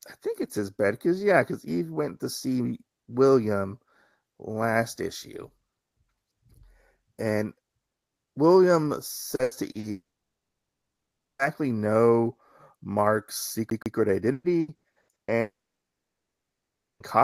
I think it's his bed because yeah, because Eve went to see William last issue. And William says to Eve, exactly know Mark's secret identity? And,